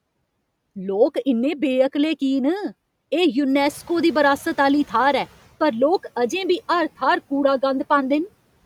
लोक इन्ने बेअकले की न? एह् यूनैस्को दी बरासत आह्‌ली थाह्‌र ऐ पर लोक अजें बी हर थाह्‌र कूड़ा गंद पांदे न।